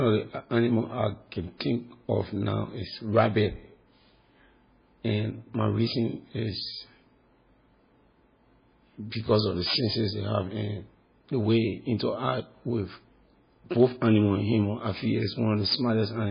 of ley animal I can think of now is rabbit and my reason is because of ley senses a having ley way a interact with both animal and human I feel is one of ley smartest